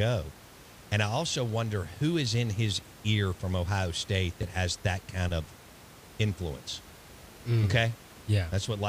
go." And I also wonder who is in his ear from Ohio State that has that kind of influence. Mm. Okay. Yeah. That's what